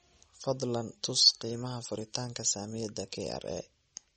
fadlan tus qiimaha furitaanka saamiyada kra